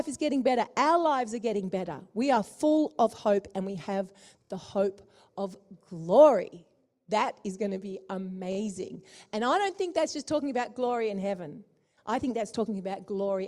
is getting better. Our lives are getting better. We are full of hope and we have the hope of glory. That is going to be amazing. And I don't think that's just talking about glory in heaven. I think that's talking about glory